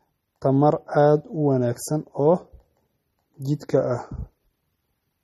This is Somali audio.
tamar aad u wanaagsan oo jidhka ah.